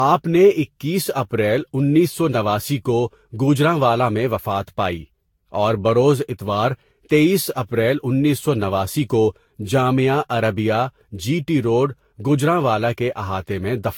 ٓآپ نے اکیس اپریل انیس سو نواسی کو گوجرانوالا میں وفات پائی اور بروز اتوار تییس اپریل انیس سو نواسی کو جامعہ عربیہ جی ٹی روڈ گوجرانوالا کے احاطے میں دفن